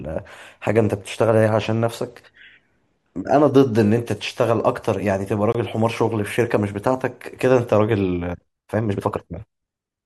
حاجة انت بتشتغل عليها عشان نفسك انا ضد ان انت تشتغل اكتر يعني تبقى راجل حمار شغل في شركه مش بتاعتك كده انت راجل فاهم مش بتفكر